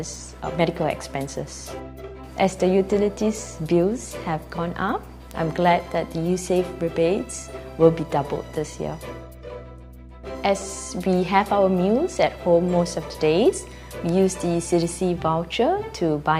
as uh, medical expenses. As the utilities bills have gone up, I'm glad that the U-Save rebates will be doubled this year. As we have our meals at home most of the days, we use the CDC voucher to buy